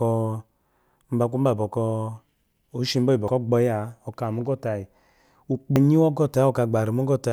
mba aku ba bwɔkwɔ oshibo yibwɔkwɔ ogboyila okamu gɔtayi ukpenyi wo tayi wukwɔ arimogɔ